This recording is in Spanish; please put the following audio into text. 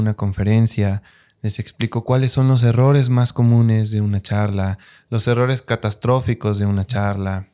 una conferencia, les explico cuáles son los errores más comunes de una charla, los errores catastróficos de una charla.